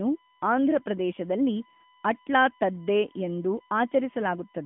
ಆಂಧ್ರಪ್ರದೇಶದಲ್ಲಿ ಅಟ್ಲಾ ತದ್ದೆ ಎಂದು ಆಚರಿಸಲಾಗುತ್ತದೆ.